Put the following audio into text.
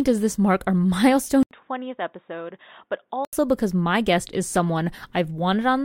does this mark our milestone 20th episode, but also because my guest is someone I've wanted on